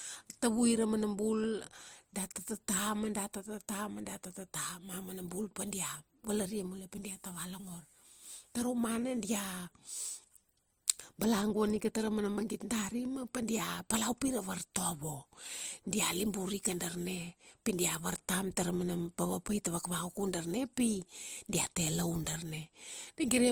tavui ra mana bul data tata, ma data tata ma data tata ma manabul padia valaria mule pi diata valongor. Taraumana dia, balanguan ika tara umana magit dari ma padia, palau upi ra vartovo. Dia libur ika darna. Pi dia vartam tara mana papait vakvakuku darna pi, diate laun darna. Di gire